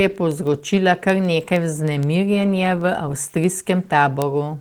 je povzročila kar nekaj vznemirjenja v avstrijskem taboru.